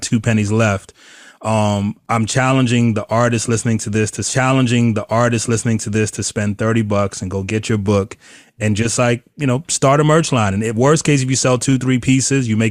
two pennies left, um, I'm challenging the artists listening to this to spend 30 bucks and go get your book and just like, you know, start a merch line. And if worst case, if you sell two, three pieces, you make